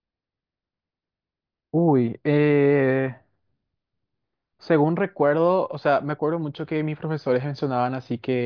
Uy, eh, según recuerdo, o sea, me acuerdo mucho que mis profesores mencionaban así que